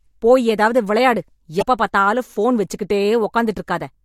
போய் ஏதாவது வெளையாடு எப்ப பாத்தாலும் ஃபோன் வச்சுக்கிட்டே உக்காந்துட்டு இருக்காத.